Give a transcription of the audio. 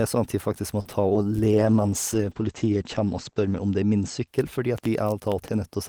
er sånn at jeg faktisk må ta og le mens politiet kjem og spør meg om det er min sykkel, fordi at jeg ærlig talt har nødt å